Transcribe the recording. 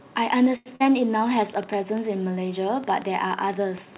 I understand IT now has A presence in Malaysia but there are others